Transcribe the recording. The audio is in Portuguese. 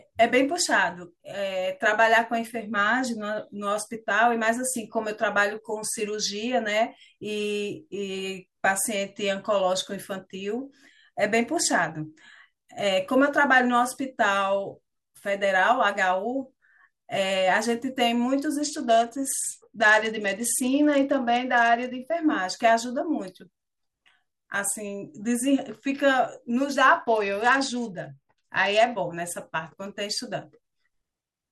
é bem puxado. É, trabalhar com a enfermagem no, no hospital, e mais assim, como eu trabalho com cirurgia, né, e, e paciente oncológico infantil, é bem puxado. É, como eu trabalho no Hospital Federal, HU, é, a gente tem muitos estudantes da área de medicina e também da área de enfermagem, que ajuda muito. Assim, desen- fica, nos dá apoio, ajuda. Aí é bom nessa parte, quando tem estudante.